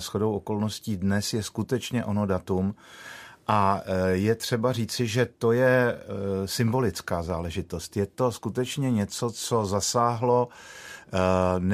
shodou okolností dnes je skutečně ono datum. A eh, je třeba říci, že to je eh, symbolická záležitost. Je to skutečně něco, co zasáhlo Eh,